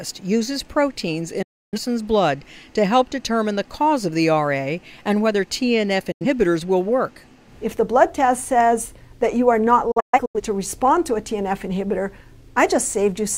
uses proteins in person's blood to help determine the cause of the RA and whether TNF inhibitors will work. If the blood test says that you are not likely to respond to a TNF inhibitor, I just saved you